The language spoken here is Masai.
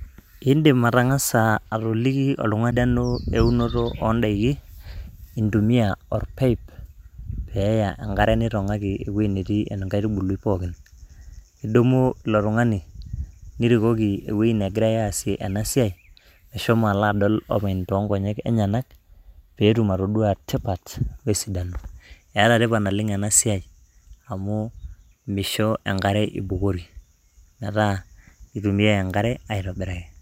indim atang'asa atoliki oltung'ani esidano eunoto ondaiki intumia orpaip peeya enkare neitong'aki ewueji netii enkaitubului pookin idumu ilo tung'ani nirikoki ewueji negirae aasie ena siai meshomo alo adol openy toonkonyek enyenak peetum atodua tipat wesidano, eeta tipat naleng ena siai amu misho enkare ibukori metaa kitumiae enkare aitobiraki.